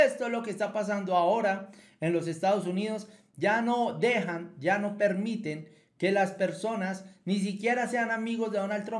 Esto es lo que está pasando ahora en los Estados Unidos. Ya no dejan, ya no permiten que las personas ni siquiera sean amigos de Donald Trump.